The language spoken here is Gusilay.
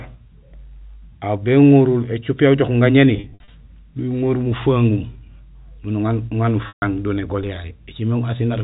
aw béŋorul écuup yayu ujook gañéni, nuŋorul mufáŋum miin uŋa; uŋa nufaaŋ do négol yayu; écimé asiil narok